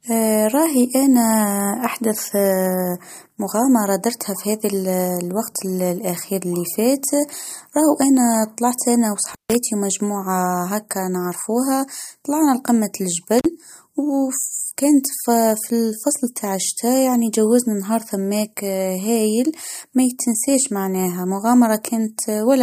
راهي أنا أحدث مغامرة درتها في هذا الوقت الأخير اللي فات. راهو إنا طلعت إنا وصاحباتي ومجموعة هكا نعرفوها طلعنا لقمة لجبل وفكانت في الفصل بتاع الشتاء يعني جوزني نهار سماك هايل ما تنساش معناها مغامره كانت ولا